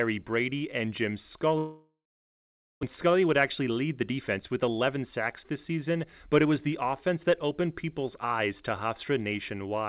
Larry Brady and Jim Scully and Scully would actually lead the defense with 11 sacks this season, but it was the offense that opened people's eyes to Hofstra nationwide.